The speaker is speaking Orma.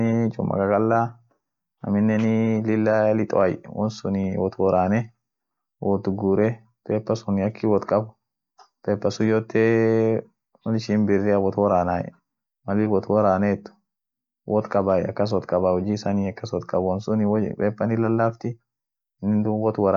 woinin kadaad jaba kab, jalkaayeni, olbutenie olbuteni olfuudenie laan. mugu yote marseni akan, dumii laanum banai iniin. wonakasitumu koda sun ak chole kabe woin jabaanen iraharkiseniet, laanum banai woyu hinyaku dandee woni suunen